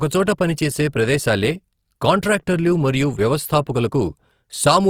ఒకచోట పని చేసే ప్రదేశాలే కాంట్రాక్టర్లు మరియు వ్యవస్థాపకులకు సామూహిక